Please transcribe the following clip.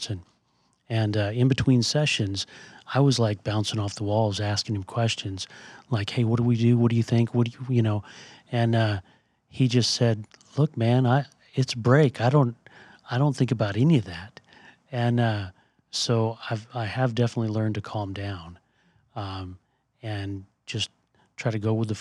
And uh, in between sessions, I was like bouncing off the walls, asking him questions, like, "Hey, what do we do? What do you think? What do you you know?" And uh, he just said, "Look, man, I it's break. I don't I don't think about any of that." And so I've I have definitely learned to calm down, um, and just try to go with the